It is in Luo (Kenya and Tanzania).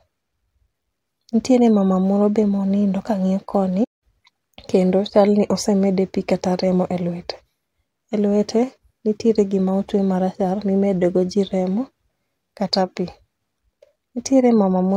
nitiere mama moro be monindo kang'iyo koni kendo chal ni osemede pi kata remo e lwete. E lwete, nitiere gima otwe marachar mimedo godo ji remo kata pi. Nitiere mama